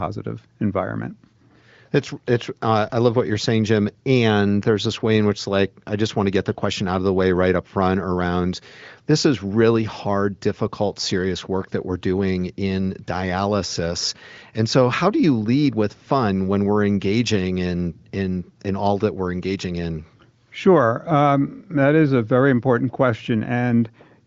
positive environment. It's it's. Uh, I love what you're saying, Jim. And there's this way in which, like, I just want to get the question out of the way right up front. Around this is really hard, difficult, serious work that we're doing in dialysis. And so, how do you lead with fun when we're engaging in in in all that we're engaging in? Sure, um, that is a very important question. And